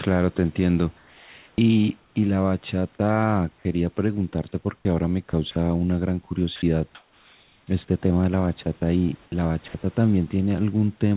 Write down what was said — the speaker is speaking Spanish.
Claro, te entiendo. Y, y la bachata, quería preguntarte porque ahora me causa una gran curiosidad este tema de la bachata y la bachata también tiene algún